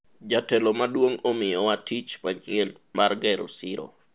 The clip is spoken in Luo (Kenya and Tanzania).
jatelo maduong' omiyowa tich manyien mar gero siro